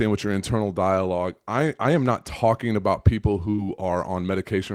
what your internal dialogue i i am not talking about people who are on medication